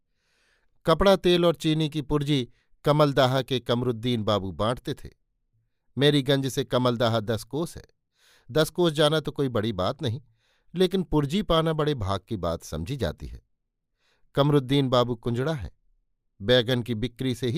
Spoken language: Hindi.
कपड़ा तेल और चीनी की पुर्जी कमलदाहा के कमरुद्दीन बाबू बांटते थे मेरी गंज से कमलदाहा दस कोस है दस कोस जाना तो कोई बड़ी बात नहीं लेकिन पुर्जी पाना बड़े भाग की बात समझी जाती है कमरुद्दीन बाबू कुंजड़ा है बैगन की बिक्री से